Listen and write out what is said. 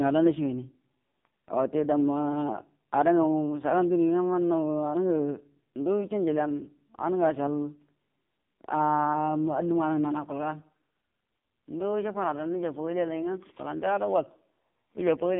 halla nashigai wate damma adamu ngə shaga nduri nga mannawa wannungə ndusho njiligau wanungə ashal a mallum nganungə nan akulga ndasho funadau najab kaliyalai nga gukela ndərado gal gəjub kadiyalai